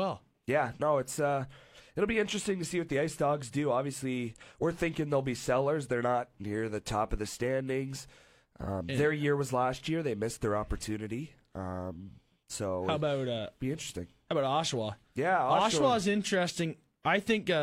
well. Yeah, no, it's uh it'll be interesting to see what the Ice Dogs do. Obviously, we're thinking they'll be sellers. They're not near the top of the standings. Um, their year was last year. They missed their opportunity. Um, so how about uh, be interesting? How about Oshawa? Yeah, Oshawa is interesting. I think uh,